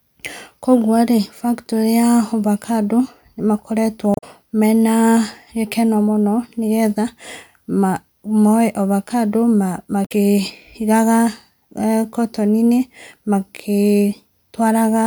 Kwoguo rĩ factory ya avocado nĩ koretwo mena gĩkeno nĩgetha moe avocado makĩigaga katoni magĩtwaraga